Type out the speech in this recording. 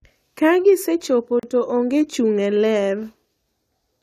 Ka gisechopo to onge chung' e ler.